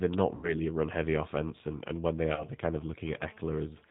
not really a run heavy offense, and, and when they are, they're kind of looking at Ekeler as